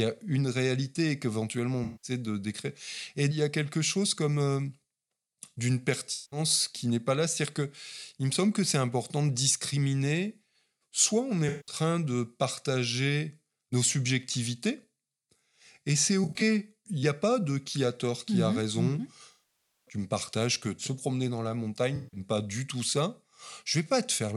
a une réalité et qu'éventuellement on de décrire. Et il y a quelque chose comme euh, d'une pertinence qui n'est pas là, c'est-à-dire que il me semble que c'est important de discriminer. Soit on est train de partager nos subjectivités et c'est ok. Il n'y a pas de qui a tort, qui a mhm, raison. Mhm. me partages que se promener dans la montagne, pas du tout ça. Je vais pas te faire